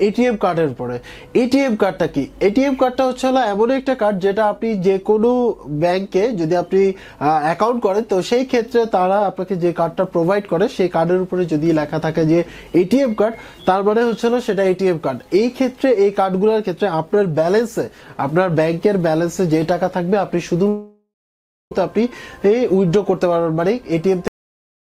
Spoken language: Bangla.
এটিএম কার্ডের পরে এটিএম কার্ডটা কি এটিএম কার্ডটা হচ্ছে হলো এমন একটা কার্ড যেটা আপনি যে কোনো ব্যাংকে যদি আপনি অ্যাকাউন্ট করেন তো সেই ক্ষেত্রে তারা আপনাকে যে কার্ডটা প্রোভাইড করে সেই কার্ডের উপরে যদি লেখা থাকে যে এটিএম কার্ড তার মানে হচ্ছে হলো সেটা এটিএম কার্ড এই ক্ষেত্রে এই কার্ডগুলোর ক্ষেত্রে আপনার ব্যালেন্সে আপনার ব্যাংকের ব্যালেন্সে যে টাকা থাকবে আপনি শুধুমাত্র আপনি উইথড্র করতে পারবেন মানে এটিএম